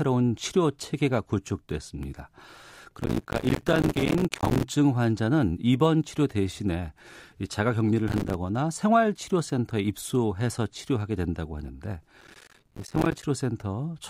새로운 치료 체계가 구축됐습니다. 그러니까 1단계인 경증 환자는 입원 치료 대신에 자가 격리를 한다거나 생활치료센터에 입소해서 치료하게 된다고 하는데 이 생활치료센터